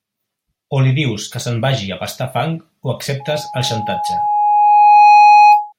O li dius que se'n vagi a pastar fang o acceptes el xantatge.